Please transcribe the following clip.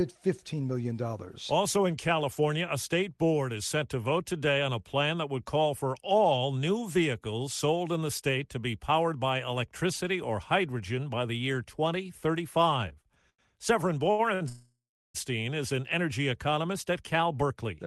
$15 million. Also in California, a state board is set to vote today on a plan that would call for all new vehicles sold in the state to be powered by electricity or hydrogen by the year 2035. Severin Borenstein is an energy economist at Cal Berkeley. The